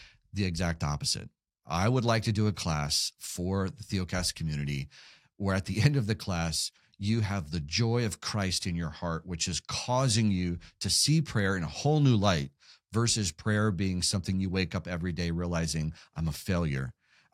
The exact opposite. I would like to do a class for the Theocast community where at the end of the class, you have the joy of Christ in your heart, which is causing you to see prayer in a whole new light versus prayer being something you wake up every day realizing I'm a failure.